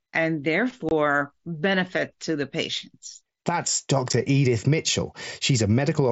and therefore benefit to the patients. That's Dr. Edith Mitchell. She's a medical